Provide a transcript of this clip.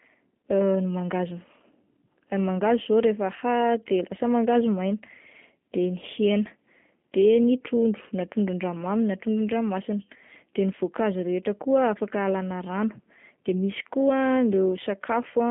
ny mangahazo, ny mangahazo zao rehefa ahahy ah de lasa mangahazo maina, de ny hena de ny trondro, na trondron-dranomamy na trondron-dranomasina, de ny voankazo rehetra koa afaka alana rano de misy koa ireo sakafo